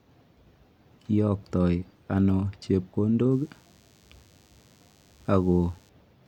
iyaktai ano chepkondok i, ako